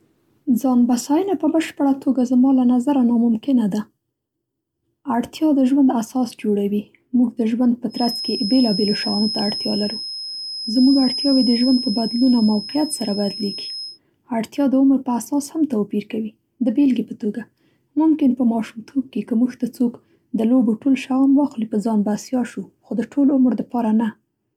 ځان بساینه په بشپړه توګه زما له نظره ناممکنه ده. اړتیا د ژوند اساس جوړوي. موږ د ژوند په ترڅ کې بېلابېلو شیانو ته اړتیا لرو. زموږ اړتیاوې د ژوند په بدلون او موقعیت سره بدلېږي. اړتیا د عمر په اساس هم توپیر کوي. د بېلګې په توګه ممکن په ماشومتوب کې که موږ ته څوک د لوبو ټول شیان واخلي په ځان بسیا شو خو د ټول عمر لپاره نه.